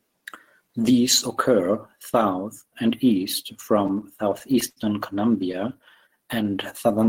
These occur south and east from southeastern Colombia and